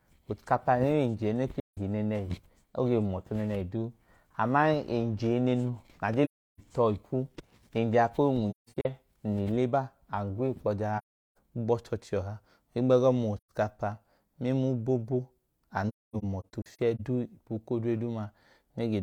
Oskapa mẹmla enje nẹẹnẹhi ne le he, o ke hum ọtu nẹẹnẹhi duu. Aman enje eneenu, na jen tọ ipu noo i nwune fiyẹ, ng le le ba, a gwa enkpọ tọ jaa gba ọchọọchi ọha. Ohigbu ẹgọma, oskapa anu mẹmla obobo anu ge hum ọtu fiyẹ duu ipu odre nẹ